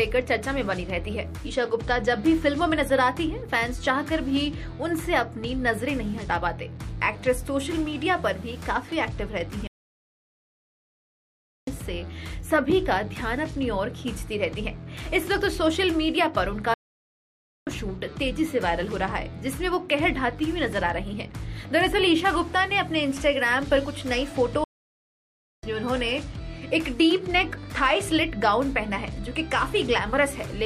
लेकर चर्चा में बनी रहती है ईशा गुप्ता जब भी फिल्मों में नजर आती हैं, फैंस चाहकर भी उनसे अपनी नजरें नहीं हटा पाते एक्ट्रेस सोशल मीडिया पर भी काफी एक्टिव रहती से सभी का ध्यान अपनी ओर खींचती रहती हैं। इस वक्त तो सोशल मीडिया पर उनका फोटोशूट तेजी से वायरल हो रहा है जिसमें वो कहर ढाती हुई नजर आ रही हैं। दरअसल ईशा गुप्ता ने अपने इंस्टाग्राम पर कुछ नई फोटोज जिसमें उन्होंने एक deep neck thigh slit gown पहना है जो कि काफी ग्लैमरस है